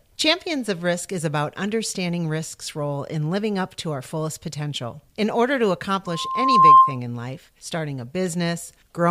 Champions of Risk is about understanding risk's role in living up to our fullest potential. In order to accomplish any big thing in life, starting a business,